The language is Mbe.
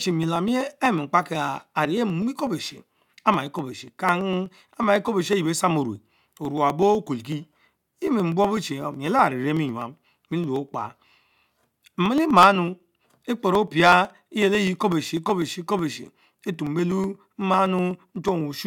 chie miel amie are mikpakie aha aree mom ekubeshe, ama Ekwobeshe kang, amaa ekobeshe eyle beh tpsanmu orueh, oruebo okuelkie, yie mie buoben chi miel ammi aha ari vie mie enya, mie-lue kpa, mike magnu experopis, eyelo envie ekobeone-exobeshe ekobesne, etumbelun mmaana, ntuong wushu